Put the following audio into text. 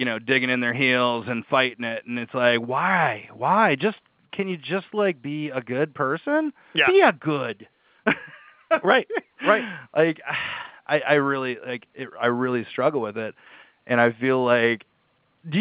you know digging in their heels and fighting it, and it's like why why just can you just like be a good person? Yeah, be a good. right, right. Like, I, I really like it, I really struggle with it, and I feel like, do